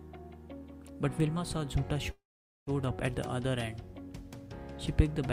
but Wilma saw Jutta showed up at the other end. She picked the